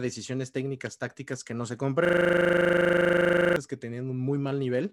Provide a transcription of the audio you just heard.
decisiones técnicas, tácticas que no se comprenden, que tenían un muy mal nivel